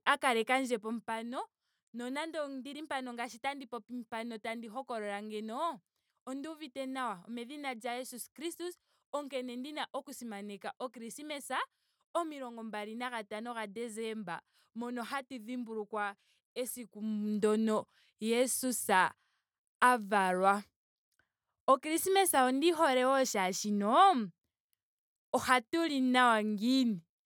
a kalekandje mpano. nonando ondili mpano ngaashi tandi popi mpano tandi hokolola ngeyi onduuvite nawa omedhina lya jesus kristus. onkene ndina oku simaneka o krismas omilongo mbali nagatano ga desemba moka hatu dhimbulukwa esiku moka jesus a valwa. O krismesa ondiyi hole wo molwaashoka ohatu li nawa ngiini.